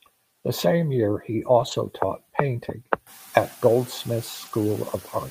The same year he also taught painting at Goldsmiths' School of Art.